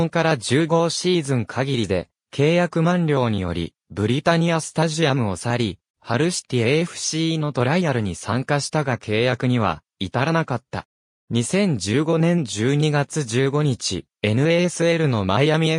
から15シーズン限りで契約満了により、ブリタニアスタジアムを去り、ハルシティ AFC のトライアルに参加したが契約には至らなかった。2015年12月15日、NASL のマイアミ